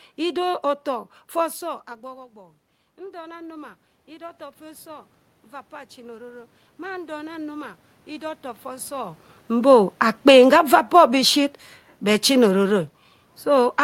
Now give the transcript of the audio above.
ideh otok ffa osoh agboho ogboh, ndona njoma ideh otok ffa osoh idaa pọr achina ororo. Ma ndona nnoma ide otok ffa osoh mbo akpen ha vaa poh bishit echina ororo e. So